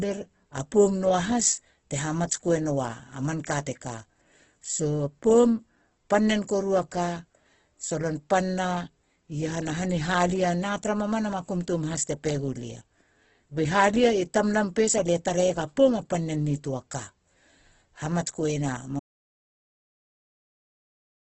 a poum nuahas te hamatskue nua manka teka. Hesitation. poum panen koru aka. solon pan ne iahana han i haliana tra mamana makum toum haste pegulia. ba halia i tamlam pesa lia tareiega poum a panen nitoa ka. hamatskuena mamanu